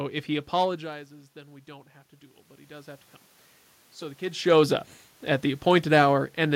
if he apologizes, then we don't have to duel, but he does have to come. So the kid shows up at the appointed hour, and the